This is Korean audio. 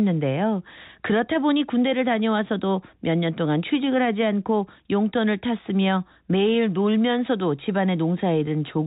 했는데요. 그렇다 보니 군대를 다녀와서도 몇 년 동안 취직을 하지 않고 용돈을 탔으며 매일 놀면서도 집안의 농사일은 조금